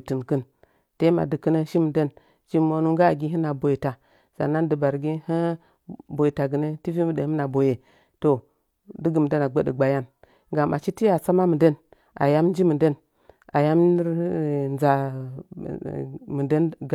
boitɨnkɨn tema dɨkɨnə shi mɨndən hɨchim monu nggaagi hɨna boita sa’anau dɨ bargi boitagɨnə, tifi mbɨɗə himna boye toh digi mɨndəuna gbəɗə gbaya nggam achi tii ya tsaman mɨndən, ayam nji mɨndən ayan rə-nza mɨndən